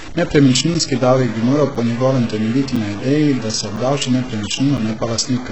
Nepremičninski davek bi moral po njegovem temeljiti na ideji, da se obdavči nepremičnino, ne pa lastnika.